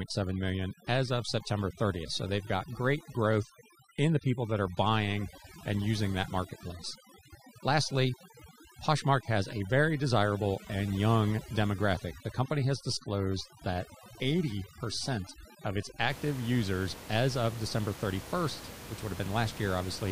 million as of September 30th. So they've got great growth in the people that are buying and using that marketplace. Lastly, Poshmark has a very desirable and young demographic. The company has disclosed that 80% of its active users as of December 31st, which would have been last year, obviously,